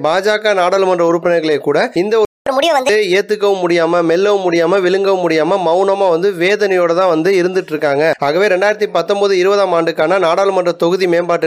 பாஜக நாடாளுமன்ற உறுப்பினர்களே கூட இந்த ஒரு முடிவை வந்து ஏத்துக்கவும் முடியாம மெல்லவும் முடியாம விழுங்கவும் முடியாம மௌனமா வந்து வேதனையோட தான் வந்து இருந்துட்டு இருக்காங்க ஆகவே ரெண்டாயிரத்தி பத்தொன்பது இருபதாம் ஆண்டுக்கான நாடாளுமன்ற தொகுதி மேம்பாட்டு